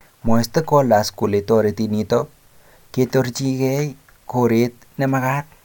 Mwae stakeholders kole toreti nito ketorjikei koret nemakat